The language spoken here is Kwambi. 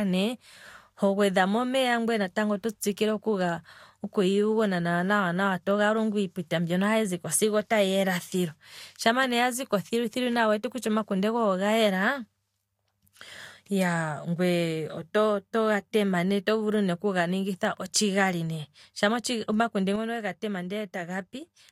ngaane ngweye toga lungu, iipeta mbyono ohayi ziko ndele taga yela thilu, shampa ne yaziko thilu thilu nawa wu wete kutya omakunde gohe oga yela, ngweye oto- oto ga tema ne, oto vulu oku ganingitha otshigali, shampa omakunde wega tema ndele taga pi,